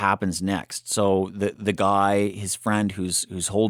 happens next. So the the guy, his friend who's who's holding